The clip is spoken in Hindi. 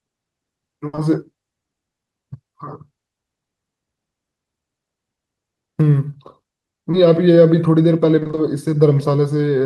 वहां से हाँ। हम्म नहीं आप ये अभी थोड़ी देर पहले मतलब इससे धर्मशाला से